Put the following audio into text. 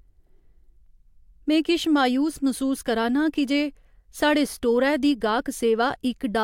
में किश मायूस मसूस करा नां की जे साढ़े स्टोरै दी गाह्क सेवा इक